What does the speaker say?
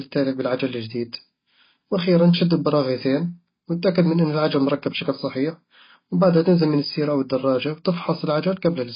التالف بالعجل الجديد. وأخيراً، تشد البراغي زين، وتأكد من أن العجل مركب بشكل صحيح، وبعدها تنزل السيارة أو الدراجة وتفحص العجل قبل